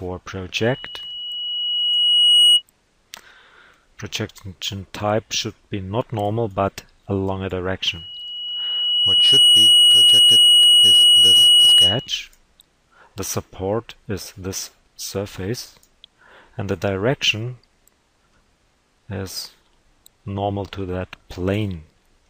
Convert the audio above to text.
for project projection type should be not normal but along a direction what should be projected is this sketch the support is this surface and the direction is normal to that plane.